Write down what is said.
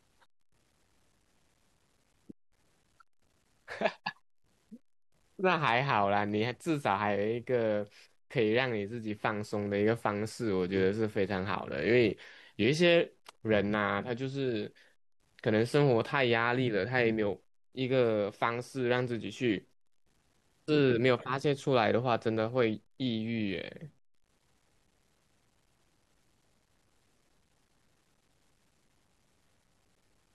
那还好啦，你还至少还有一个可以让你自己放松的一个方式，我觉得是非常好的。因为有一些人呐、他就是可能生活太压力了，他也没有一个方式让自己去，是没有发泄出来的话，真的会抑郁耶。